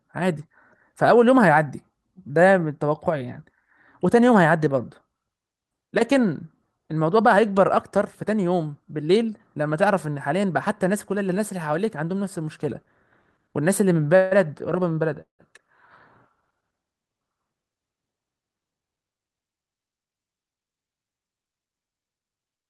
عادي فاول يوم هيعدي ده من توقعي يعني وتاني يوم هيعدي برضه لكن الموضوع بقى هيكبر اكتر في تاني يوم بالليل لما تعرف ان حاليا بقى حتى الناس كل اللي الناس اللي حواليك عندهم نفس المشكله والناس اللي من بلد قريبه من بلدك